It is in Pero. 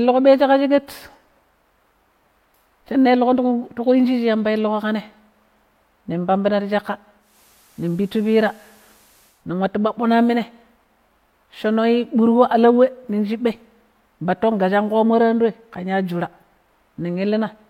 illuƙo ɓeje ƙa sheket, shi yamba illiƙon ƙa ne nin pambina ti chakka, ning pettu piira, ning wattu ɓaɓɓuno yamminai shono ɓurƙo alau we ning shiɓɓai npatton gajang ƙoomo tiɗoi ƙan yashi jura, ning illina